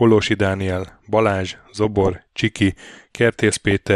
Hollósi Dániel, Balázs, Zobor, Csiki, Kertész Péter,